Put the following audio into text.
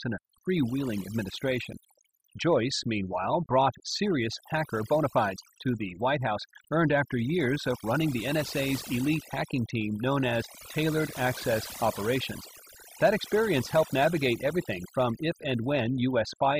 in a freewheeling administration. Joyce, meanwhile, brought serious hacker bona fides to the White House, earned after years of running the NSA's elite hacking team known as Tailored Access Operations. That experience helped navigate everything from if and when U.S. spy